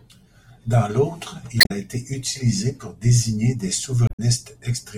Dans l'autre, il a été utilisé pour désigner des souverainistes